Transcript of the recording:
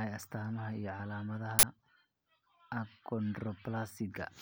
astaamaha iyo calaamadaha Achondroplasiga?